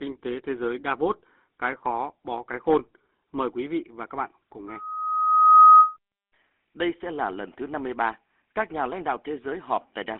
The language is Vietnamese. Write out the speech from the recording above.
Kinh tế Thế giới Davos, cái khó bó cái khôn. Mời quý vị và các bạn cùng nghe. Đây sẽ là lần thứ 53 các nhà lãnh đạo thế giới họp tại